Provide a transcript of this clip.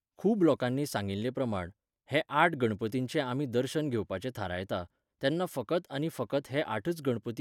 खूब लोकांनी सांगिल्लेप्रमाण, हे आठ गणपतींचें आमी दर्शन घेवपाचें थारयतात, तेन्ना फकत आनी फकत हे आठच गणपती